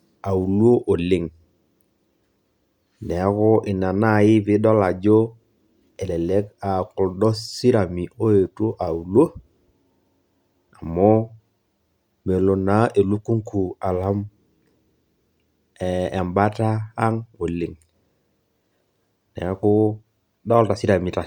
auluo oleng'. Neeku ina nai pidol ajo elelek ah kuldo sirami oetuo auluo, amu melo naa elukunku alam embata ang' oleng'. Neeku adolta sirami